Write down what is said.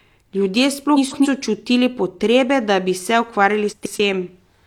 Ljudje sploh niso čutili potrebe, da bi se ukvarjali s tem.